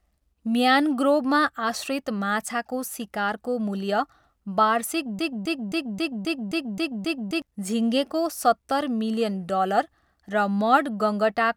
म्यान्ग्रोभमा आश्रित माछाको सिकारको मूल्य वार्षिक झिङ्गेको सत्तर मिलियन डलर र मड गँगटाको